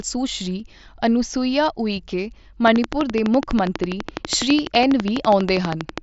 ਸੁਸ਼੍ਰੀ ਅਨੁਸੂਈਆ ਉਈਕੇ, ਮਣੀਪੁਰ ਦੇ ਮੁੱਖ ਮੰਤਰੀ ਸ਼੍ਰੀ ਐੱਨ ਵੀ ਆਉਂਦੇ ਹਨ।